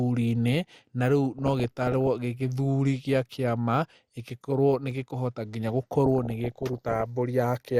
ũthuri-inĩ na rĩu no gĩtarwo gĩ gĩthuri gĩa kĩama kĩngĩkorwo nĩgĩkũhota nginya gũkorwo nĩgĩkũruta mbũri ya